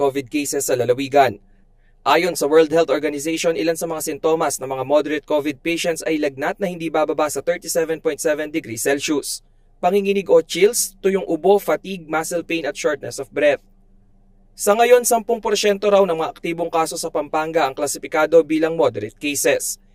COVID cases sa lalawigan. Ayon sa World Health Organization, ilan sa mga sintomas ng mga moderate COVID patients ay lagnat na hindi bababa sa 37.7 degrees Celsius panginginig o chills, tuyong ubo, fatigue, muscle pain at shortness of breath. Sa ngayon, 10% raw ng mga aktibong kaso sa Pampanga ang klasipikado bilang moderate cases.